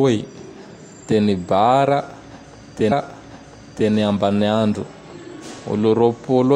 Roy teny Bara teny Ambaniandro. Olo roapolo